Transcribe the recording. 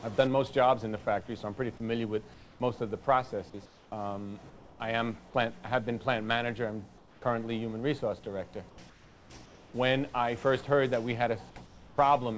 I've done most jobs in the factory, so I'm pretty familiar with most of the processes. Um, I am plant, have been plant manager. I'm currently human resource director. When I first heard that we had a problem